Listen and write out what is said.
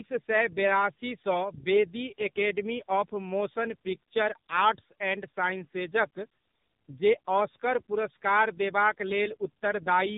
सय बेरासी सँ बेदी academy of motion picture arts and साइंसेजक, जे ऑस्कर पुरस्कार देबाक लेल उत्तरदायी